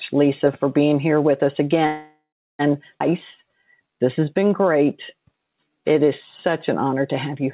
Lisa, for being here with us again twice. This has been great. It is such an honor to have you